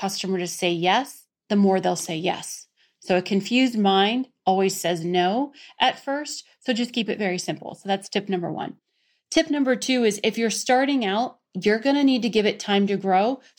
customer to say yes, the more they'll say yes. So a confused mind always says no at first. So just keep it very simple. So that's tip number one. Tip number two is if you're starting out, you're going to need to give it time to grow.